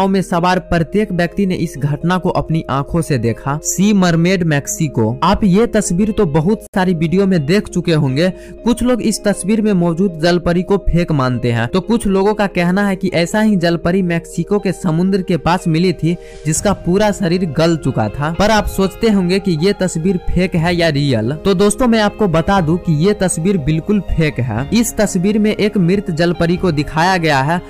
में सवार प्रत्येक व्यक्ति ने इस घटना को अपनी आंखों से देखा सी मरमेड मैक्सिको आप ये तस्वीर तो बहुत सारी वीडियो में देख चुके होंगे कुछ लोग इस तस्वीर में मौजूद जलपरी को फेक मानते हैं तो कुछ लोगों का कहना है कि ऐसा ही जलपरी मैक्सिको के समुद्र के पास मिली थी जिसका पूरा शरीर गल चुका था था पर आप सोचते होंगे कि ये तस्वीर फेक है या रियल तो दोस्तों मैं आपको बता दूं कि ये तस्वीर बिल्कुल फेक है इस तस्वीर में एक मृत जलपरी को दिखाया गया है